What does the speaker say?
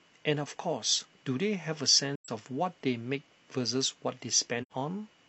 and of course do they have A sense of what they make versus what they spend on